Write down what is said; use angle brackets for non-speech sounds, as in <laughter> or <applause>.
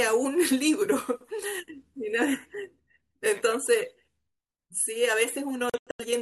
a un <laughs> libro. ni nada. Entonces, Sí, a veces uno está leyendo